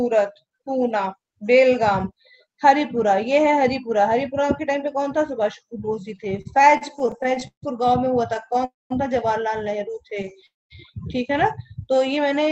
सूरत पूना बेलगाम हरिपुरा ये है हरिपुरा हरिपुरा के टाइम पे कौन था सुभाष बोस जी थे फैजपुर फैजपुर गांव में हुआ था कौन था जवाहरलाल नेहरू थे ठीक है ना तो ये मैंने